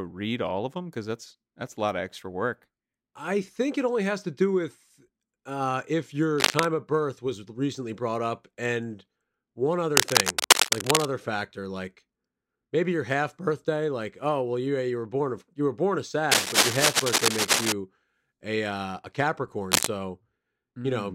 read all of them? Because that's that's a lot of extra work. I think it only has to do with uh, if your time of birth was recently brought up, and one other thing, like one other factor, like maybe your half birthday, like oh well, you you were born of you were born a Sag, but your half birthday makes you a uh, a Capricorn, so mm-hmm. you know